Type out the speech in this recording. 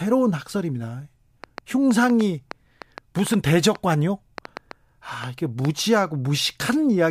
새로운 학설입니다. 흉상이 무슨 대적관요? 아, 이게 무지하고 무식한